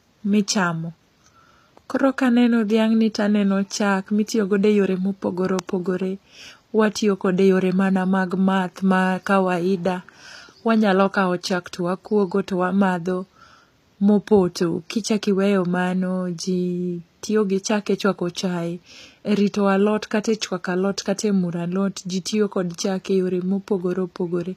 michamo. Koro kaneno dhiang' ni taneno chak mitiyo godo e yore mopogore opogore. Watiyo kode e yore mana mag math ma kawaida, wanyalo kawo chak to wakuogo to wamadho mopoto. Kichakiweyo mano ji tiyo gi chak e chwako chae. E rito alot kate chwako alot, katemuro alot, ji tiyo kod chak e yore mopogore opogore.